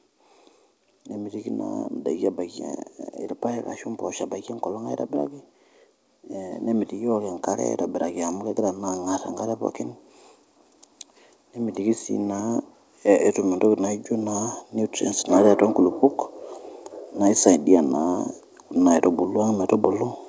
nemitiki naa endaki ebaki olpaek asho mposho ebaki enkolong aitobiraki nemitiki eok enkare aitobiraki, amu kegira naa aang'ar enkare pookin, nemitiki sii naa etum entoki naijo naa nutrient naaretu inkulupok naisaidia naa kuna aitubulu metubulu,